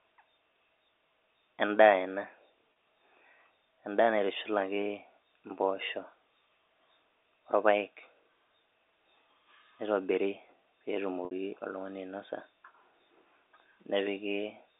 Endaa ena naitushulaki mpoosho orpayek neitobiri peyie etumoki oltung`ani ainosa nepiki